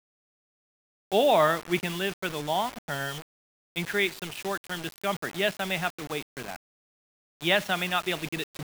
Or we can live for the long term and create some short term discomfort. Yes, I may have to wait for that. Yes, I may not be able to get it